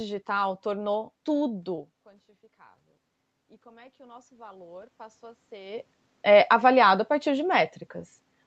digital tornou tudo quantificável e como é que o nosso valor passou a ser é, avaliado a partir de métricas.